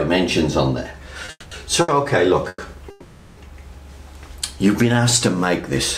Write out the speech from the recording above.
dimensions on there so okay look you've been asked to make this